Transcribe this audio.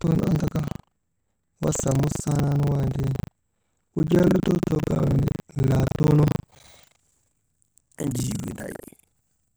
andaka wasa musannan waandi, wujaa lutoo tookaa windi laatuunu, enjii widay,